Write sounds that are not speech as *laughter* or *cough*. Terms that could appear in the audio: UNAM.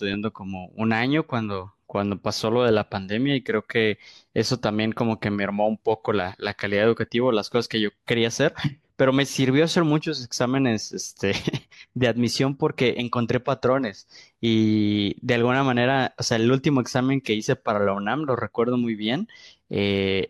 estudiando como un año cuando, cuando pasó lo de la pandemia y creo que eso también como que mermó un poco la, la calidad educativa, las cosas que yo quería hacer, *laughs* pero me sirvió hacer muchos exámenes, este, *laughs* de admisión porque encontré patrones y de alguna manera, o sea, el último examen que hice para la UNAM, lo recuerdo muy bien. Eh,